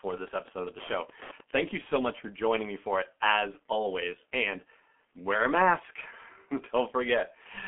for this episode of the show. Thank you so much for joining me for it, as always. And wear a mask. Don't forget.